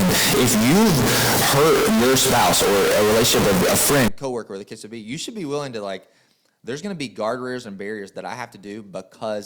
if you've hurt your spouse or a relationship with a friend coworker or the case to be you should be willing to like there's going to be guardrails and barriers that i have to do because